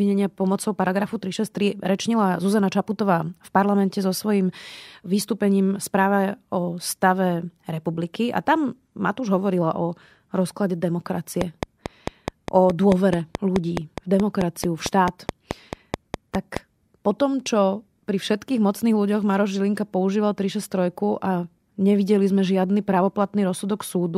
obvinenia pomocou paragrafu 363, rečnila Zuzana Čaputová v parlamente so svojím vystúpením správe o stave republiky a tam Matúš hovorila o rozklade demokracie, o dôvere ľudí v demokraciu, v štát. Tak po tom, čo pri všetkých mocných ľuďoch Maroš Žilinka používal 363 a nevideli sme žiadny právoplatný rozsudok súdu.